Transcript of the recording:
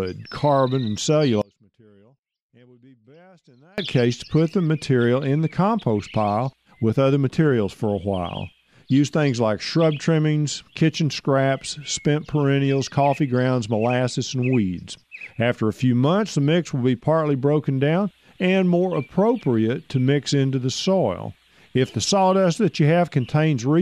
carbon, and cellulose material. It would be best in that case to put the material in the compost pile with other materials for a while. Use things like shrub trimmings, kitchen scraps, spent perennials, coffee grounds, molasses, and weeds. After a few months, the mix will be partly broken down and more appropriate to mix into the soil. If the sawdust that you have contains